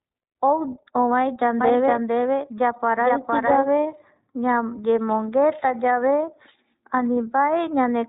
ou oväe yandeve yaparaɨkɨ yave yayemongueta yave ani mbae